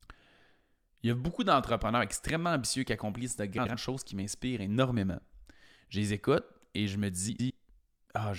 Il y a beaucoup d'entrepreneurs extrêmement ambitieux qui accomplissent de grandes choses qui m'inspirent énormément. Je les écoute et je me dis Ah,